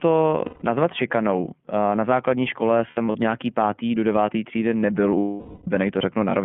to nazvat šikanou. Eh, na základní škole jsem od nějaký pátý do devátý třídy nebyl oblíbený, to řeknu na